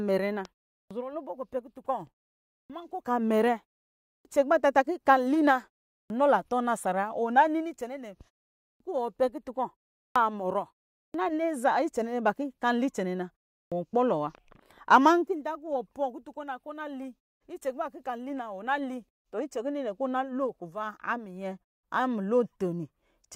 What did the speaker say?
mɛrɛ na zɔrɔ lubɔ kɔ ɔpɛ kutu kɔ ama nkɔ ɔka mɛrɛ icɛn kɔ bata kɔ kanli na banɔ latɔ anasara wa wɔna nini cɛnɛnɛ nkɔ wɔ pɛ kutu kɔ wɔ pɛ kutu kɔ kɔ ba mɔrɔ wɔna nini bata kɔ kanli cɛnɛ na wɔn kpɔlɔ wa ama nkɔ wɔ pɔɔ kutu kɔ na kɔ na li icɛnkɔ ba ta kɔ kanli na wɔ na li tɔ icɛnkɔ ɔn losɛ kuva mulo toni cɛnɛ